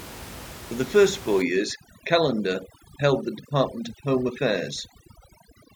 For the first four years, Calonder held the Department of Home Affairs.